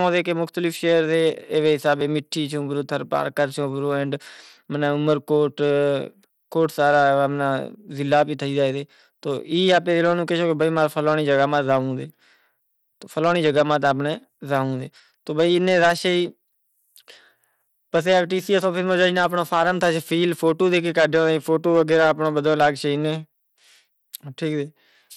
سے مٹھی تھرپارکر ماناں عمرکوٹ کھوڑ سارا آنپڑا ضلعا بھی ہوئیں تو ای کہاسوں کہ بھائی فلانڑی جگا ماہ جائوں۔ فلانڑی جگا میں آنپاں نے جانوڑو سے۔ بھئی اینے جاسے پسے ٹی سی آفیس میں آنپڑو فارم تھاسے فیل پسے فوٹو وغیرہ کاڈھنڑو پڑسے اگر ٹھیک